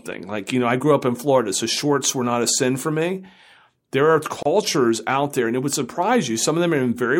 Like, you know, I grew up in Florida, so shorts were not a sin for me. There are cultures out there, and it would surprise you. Some of them are in very